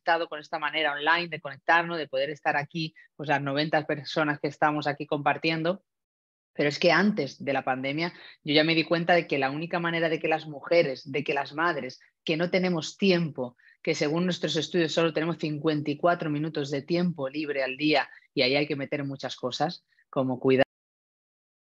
conectado con esta manera online de conectarnos, de poder estar aquí, pues las 90 personas que estamos aquí compartiendo. Pero es que antes de la pandemia yo ya me di cuenta de que la única manera de que las mujeres, de que las madres, que no tenemos tiempo, que según nuestros estudios solo tenemos 54 minutos de tiempo libre al día y ahí hay que meter muchas cosas, como cuidar